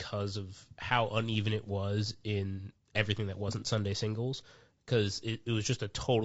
because of how uneven it was in everything that wasn't Sunday singles because it, it, was just a totally